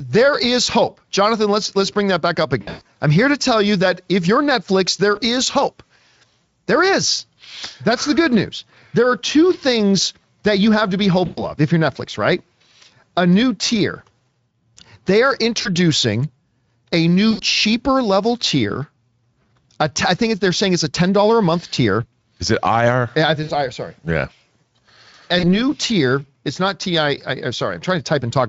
there is hope. Jonathan, let's let's bring that back up again. I'm here to tell you that if you're Netflix, there is hope. There is. That's the good news. There are two things that you have to be hopeful of if you're Netflix, right? A new tier. They are introducing a new cheaper level tier. I think they're saying it's a ten dollar a month tier. Is it IR? Yeah, this IR. Sorry. Yeah. A new tier. It's not TI. I, I'm sorry. I'm trying to type and talk